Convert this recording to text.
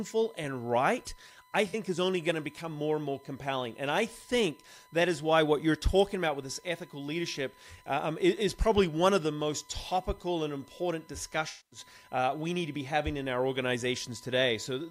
and right, I think is only going to become more and more compelling. And I think that is why what you're talking about with this ethical leadership uh, um, is, is, probably one of the most topical and important discussions uh, we need to be having in our organizations today. So